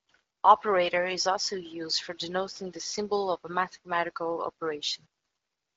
Operator is also used for denoting the symbol of a mathematical operation.